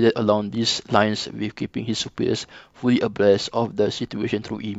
along these lines with keeping his superiors fully abreast of the situation through